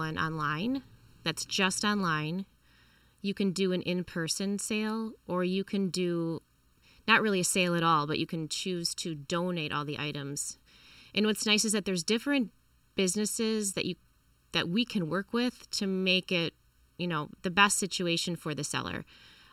one online. That's just online. You can do an in-person sale or you can do not really a sale at all, but you can choose to donate all the items. And what's nice is that there's different businesses that you that we can work with to make it, you know, the best situation for the seller